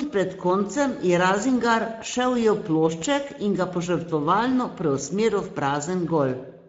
pred koncem je Razingar še ujel plošček in ga požrtvovalno preusmeril v prazen gol.